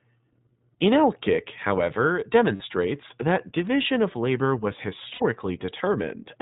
Inalcik however demonstrates that division of labour was historically determined